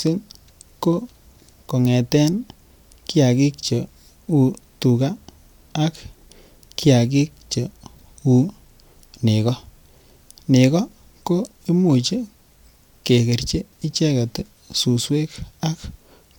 ko kongeten kiagik che uu tuga ak kiagik che uu nego, nego ko imuch kegerchi icheget suswek ak